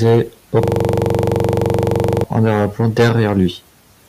en arrière-plan derrière lui.